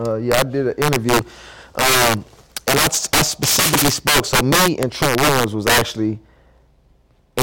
uh, yeah, I did an interview, um, and I I specifically spoke. So me and Trent Williams was actually